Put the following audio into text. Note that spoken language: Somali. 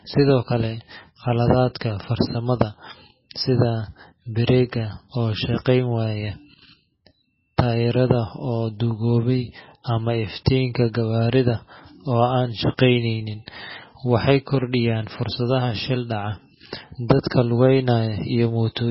Sidoo kale, qaladaadka farsamada sida biriigga oo shaqayn waaya, taayirada oo duugoobay, ama iftiinka gawaarida oo aan shaqaynin, waxay kordhiyaan fursadda shil dhaca. Dadka lugeynaya iyo